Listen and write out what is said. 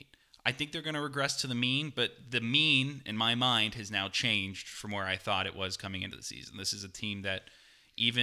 I think they're going to regress to the mean, but the mean in my mind has now changed from where I thought it was coming into the season. This is a team that